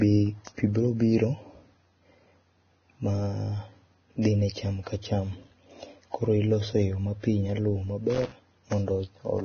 bi, pii biro biro ma dhine cham ka cham. Koro iloso e yoo ma pii nyaluwo maber mondo